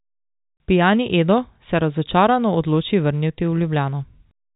Pijani Edo se razočarano odloči vrniti v Ljubljano.